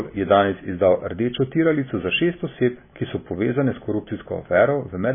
je danes izdal rdečo tiralico za šest oseb, ki so povezane z korupcijsko afero v